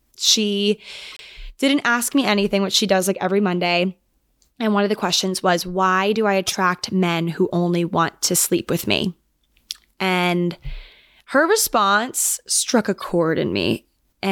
She didn't ask me anything, which she does like every Monday. And one of the questions was, why do I attract men who only want to sleep with me? And her response struck a chord in me